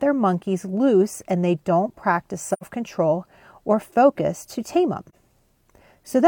their monkeys loose and they don't practice self control or focus to tame them. So